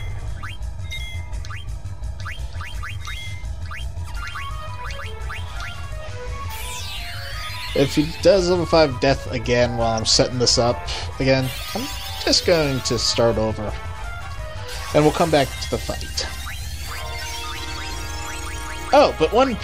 If he does level 5 death again while I'm setting this up again, I'm just going to start over. And we'll come back to the fight. Oh, but one